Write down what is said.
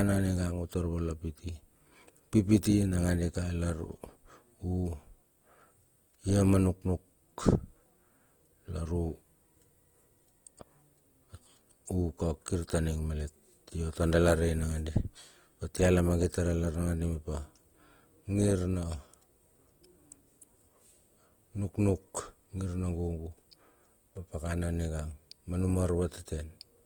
ningang u tar vala pitti pipiti nagandika lar u ia ma nuknuk. Ilar u uka kir ta ning malet yo tar dala rei nangkadi atia lamangit. air a lar nangandi map a ngir na nuknuk a ngir na gugu. ma pakana ningang ma num arvateten.